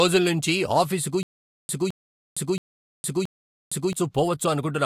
రోజుల నుంచి ఆఫీసుకు రావచ్చు, పోవచ్చు అనుకుంటున్నావా?